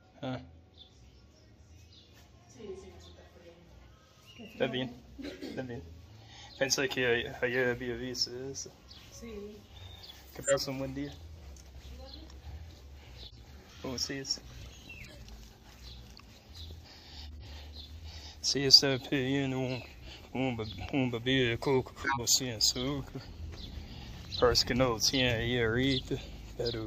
Ah. Sí, sin azúcar Está bien, está bien. Pensei que ayer havia visto isso. Sim. Que passa um bom dia. Com vocês. Se está pedindo um, um, um bebida Coca-Cola sem açúcar. Parece que não tinha aí ahorita. Pero